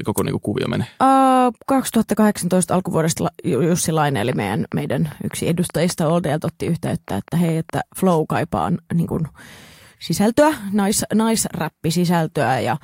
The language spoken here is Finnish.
koko niinku kuvio meni? Uh, 2018 alkuvuodesta Jussi Laine, eli meidän, meidän yksi edustajista Oldeelta, otti yhteyttä, että hei, että Flow kaipaa niin kuin, sisältöä, nais, sisältöä ja